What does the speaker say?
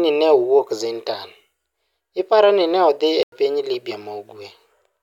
ni ne owuok Zintan, iparo ni ne odhi piny Libya ma ugwe.